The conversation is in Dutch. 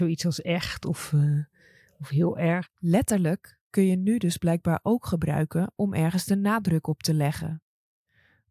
zoiets als echt of, eh, of heel erg. Letterlijk kun je nu dus blijkbaar ook gebruiken om ergens de nadruk op te leggen.